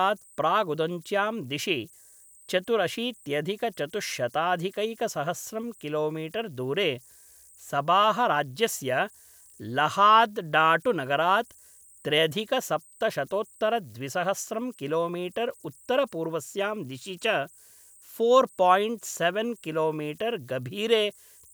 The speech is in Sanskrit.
प्रागुदञ्च्यां दिशि चतुरशीत्यधिकचतुश्शताधिकैकसहस्रं किलोमीटर् दूरे, सबाहराज्यस्य लहाद्डाटुनगरात् त्र्यधिकसप्तशतोत्तरद्विसहस्रं किलोमीटर् उत्तरपूर्वस्यां दिशि च फोर् पायिण्ट् सेवेन् किलोमीटर् गभीरे